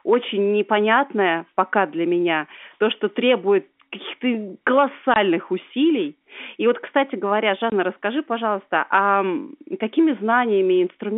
очень непонятное пока для меня, то, что требует каких-то колоссальных усилий. И вот, кстати говоря, Жанна, расскажи, пожалуйста, а какими знаниями и